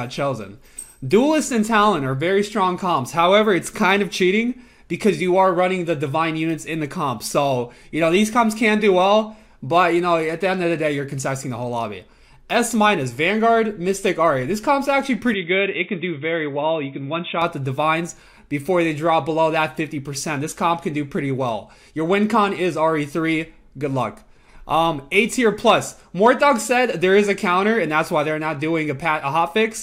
that chosen. Duelist and Talon are very strong comps. However, it's kind of cheating because you are running the divine units in the comp. So, you know, these comps can do well, but, you know, at the end of the day, you're contesting the whole lobby. S minus, Vanguard, Mystic, Aria. This comp's actually pretty good. It can do very well. You can one-shot the Divines before they drop below that 50%. This comp can do pretty well. Your win con is RE3. Good luck. Um, A tier plus. Mortdog said there is a counter, and that's why they're not doing a, pat- a hot fix.